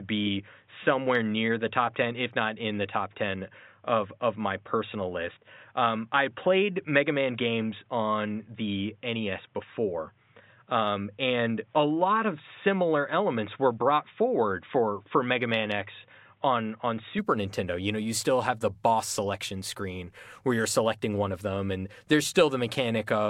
be somewhere near the top ten, if not in the top ten of of my personal list. Um, I played Mega Man games on the NES before, um, and a lot of similar elements were brought forward for for Mega Man X on on Super Nintendo. You know, you still have the boss selection screen where you're selecting one of them, and there's still the mechanic of